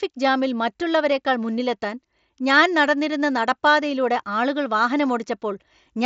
ജാമിൽ മറ്റുള്ളവരെക്കാൾ മുന്നിലെത്താൻ, ഞാൻ നടന്നിരുന്ന നടപ്പാതയിലൂടെ ആളുകൾ വാഹനമോടിച്ചപ്പോൾ